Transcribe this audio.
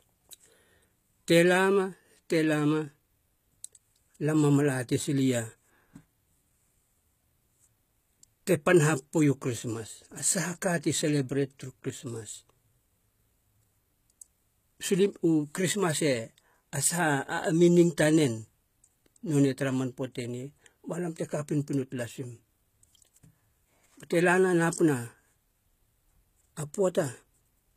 Te lama te lama, alam ma mala atei sileia, te pan hapopoia u krismas, a saha ka ti selebrate turu krismas. Sinip u krismas e a saha a mining tanen nonei tara man poata eni, balam te ka pinpino talasim. Bate lana, napina a poata